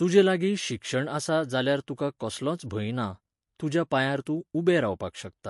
तुजेलागीं शिक्षण आसा जाल्यार तुका कसलोच भंय ना, तुज्या पांयार तूं उबें रावपाक शकता